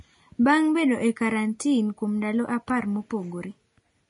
Bang' bedo e karantin kuom ndalo apar mopogore.